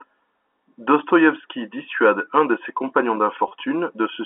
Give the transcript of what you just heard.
Dostoïevski dissuade un de ses compagnons d'infortune de se